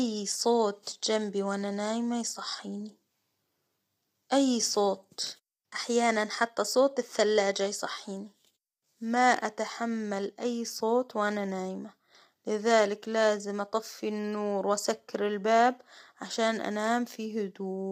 أي صوت جنبي وأنا نايمة يصحيني، أي صوت، أحيانا حتى صوت الثلاجة يصحيني، ما أتحمل أي صوت وأنا نايمة، لذلك لازم أطفي النور واسكر الباب عشان أنام في هدوء